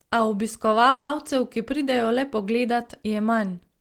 A obiskovalcev, ki pridejo le pogledat, je manj.